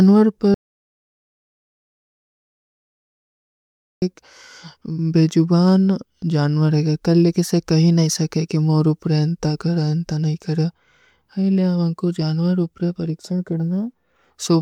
ଜାନଵର ପର ଏକ ବେଜୁବାନ ଜାନଵର ହୈ। କଲ କିସେ କହୀଂ ନହୀଂ ସକେ କି ମୋର ଉପରେ ହୈଂତା କର, ହୈଂତା ନହୀଂ କର। ହେଲେ ମୈଂକୋ ଜାନଵର ଉପରେ ପରିକ୍ଷନ କରନା ସୋଭାଁ